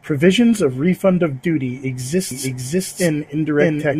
Provisions of refund of duty exists in indirect